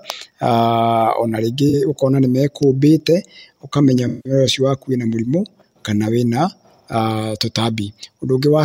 ona rĩngĩ ũkona nĩ mekũmbĩte, ũkamenya mũmera ũcio waku wĩna mũrimũ, kana wĩna tũtambi. Ũndũ ũngĩ wa